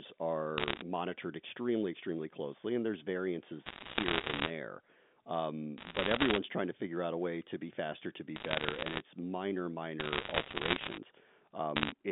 are monitored extremely, extremely closely, and there's variances here and there. Um, but everyone's trying to figure out a way to be faster, to be better, and it's minor, minor alterations. Um,